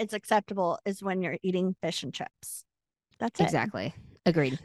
it's acceptable is when you're eating fish and chips. That's Exactly. It. Agreed.